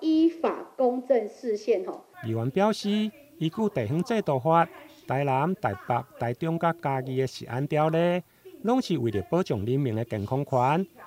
依法公正市县吼。李文标示，一据地方制度法。台南、台北、台中甲嘉义的治安条例，拢是为了保障人民的健康权。